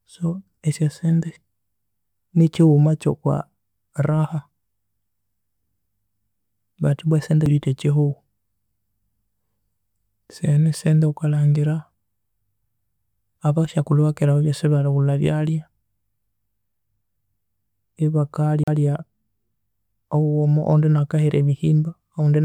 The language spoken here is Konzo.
so esyo sente ni kighuma ekyo kwa raha but ibwa esente syamabiritha ekihugho esaha enu esente ghukalhangira abashakulhu bakera babya esibalhighulha ebyalhya ibakalhya, oghundi inakahera ebihimba oghundi